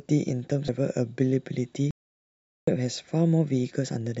in terms driver availability grab has far more vehicles under